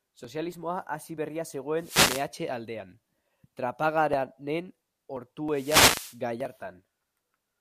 Sozialismoa hasi berria zegoen meatze-aldean, Trapagaranen, Ortuellan, Gallartan.